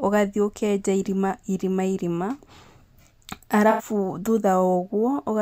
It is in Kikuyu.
ũgathi ũkenja irima irima irima, arabu thutha wa ũguo,